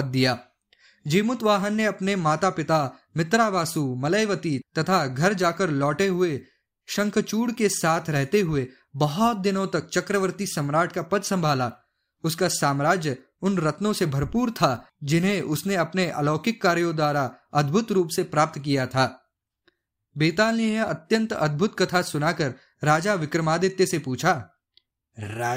दिया जीमुत वाहन ने अपने माता पिता मित्रावासु मलयवती तथा घर जाकर लौटे हुए शंखचूड़ के साथ रहते हुए बहुत दिनों तक चक्रवर्ती सम्राट का पद संभाला उसका साम्राज्य उन रत्नों से भरपूर था जिन्हें उसने अपने अलौकिक कार्यों द्वारा अद्भुत रूप से प्राप्त किया था बेताल ने यह अत्यंत अद्भुत कथा सुनाकर राजा विक्रमादित्य से पूछा